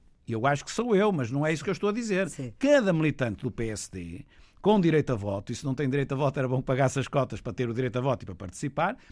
Eu acho que sou eu, mas não é isso que eu estou a dizer. Sim. Cada militante do PSD com direito a voto, e se não tem direito a voto era bom que pagasse as cotas para ter o direito a voto e para participar,